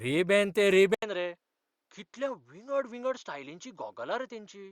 Ray-Ban तें Ray Ban रे. कितल्या विंगड विंगड स्टायलिंचीं गॉगलां रे तेंचीं!